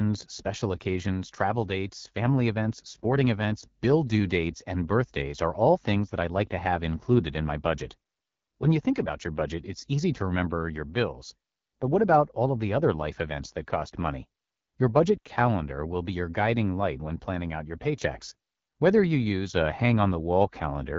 special occasions, travel dates, family events, sporting events, bill due dates, and birthdays are all things that I like to have included in my budget. When you think about your budget, it's easy to remember your bills. But what about all of the other life events that cost money? Your budget calendar will be your guiding light when planning out your paychecks. Whether you use a hang on the wall calendar